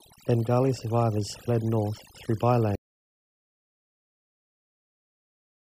Bengali survivors fled north through by lanes